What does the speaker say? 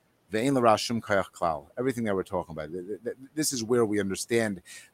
Everything that we're talking about. This is where we understand,